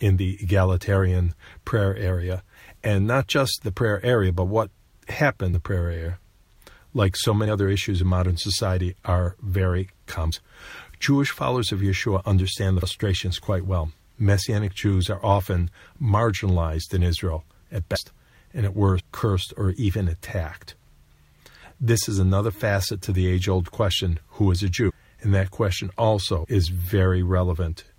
in the egalitarian prayer area, and not just the prayer area, but what happens the prayer area, like so many other issues in modern society, are very complex. Jewish followers of Yeshua understand the frustrations quite well. Messianic Jews are often marginalized in Israel at best, and at worst, cursed or even attacked. This is another facet to the age old question who is a Jew? And that question also is very relevant